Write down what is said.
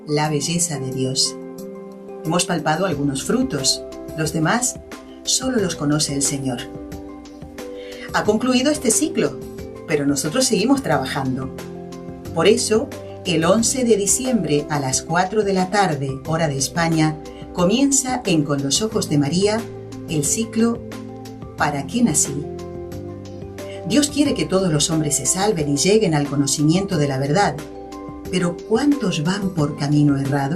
la belleza de Dios. Hemos palpado algunos frutos, los demás solo los conoce el Señor. Ha concluido este ciclo, pero nosotros seguimos trabajando. Por eso, el 11 de diciembre a las 4 de la tarde, hora de España, comienza en Con los Ojos de María el ciclo ¿para qué nací? Dios quiere que todos los hombres se salven y lleguen al conocimiento de la verdad, pero ¿cuántos van por camino errado?